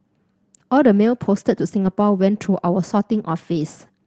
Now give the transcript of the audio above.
all the mail posted to Singapore went through our sorting office